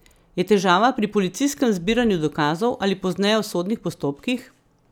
Je težava pri policijskem zbiranju dokazov ali pozneje v sodnih postopkih?